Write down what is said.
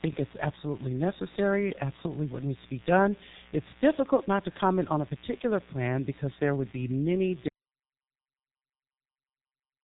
think it's absolutely necessary, absolutely what needs to be done. It's difficult not to comment on a particular plan because there would be many different